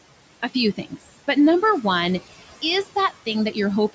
a few things. But number one, is that thing that you're hoping